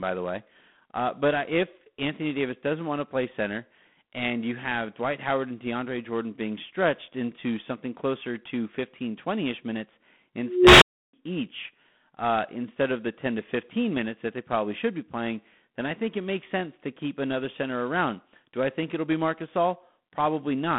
by the way, uh, but uh, if Anthony Davis doesn't want to play center and you have Dwight Howard and DeAndre Jordan being stretched into something closer to 15, 20 ish minutes each, uh, instead of the 10 to 15 minutes that they probably should be playing, then I think it makes sense to keep another center around. Do I think it'll be Marc Gasol? Probably not.